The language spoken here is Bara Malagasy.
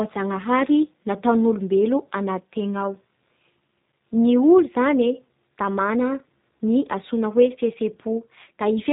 zava-boajanahary nataon'olombelo anatintegna ao, ny olo zany e da mana ny antsoina hoe fihetse-po, da igny